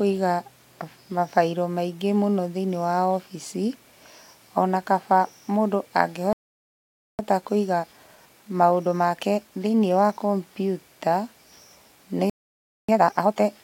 kũiga mafairũ maingĩ mũno thĩiniĩ wa obici, ona kaba mũndũ angĩhota kũiga maũndũ make thĩiniĩ wa kombiuta, nĩgetha ahote,